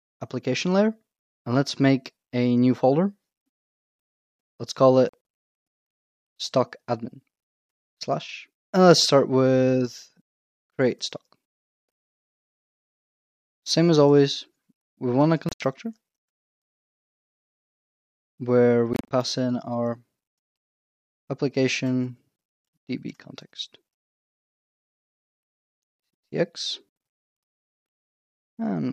application layer and let's make a new folder. Let's call it stock admin slash. And let's start with create stock. Same as always, we want a constructor where we pass in our application DB context. CTX. And